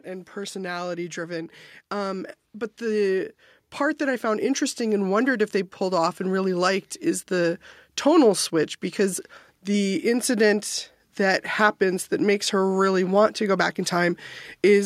and personality driven. Um, but the part that I found interesting and wondered if they pulled off and really liked is the tonal switch because the incident that happens that makes her really want to go back in time is